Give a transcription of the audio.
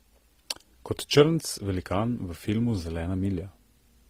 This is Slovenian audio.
Kot črnec velikan v filmu Zelena milja.